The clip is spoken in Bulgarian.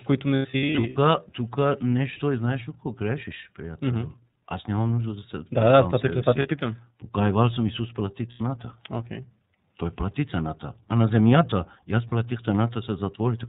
които не си... Тук, тука нещо и е, знаеш ако грешиш, приятел. Mm-hmm. Аз нямам нужда да се... Да, да, за те, за те питам. Покайвал съм Исус плати цената. Okay. Той плати цената. А на земята, и аз платих цената с затворите,